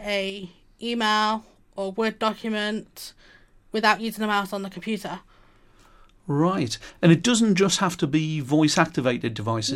a email or Word document without using a mouse on the computer. Right. And it doesn't just have to be voice activated devices,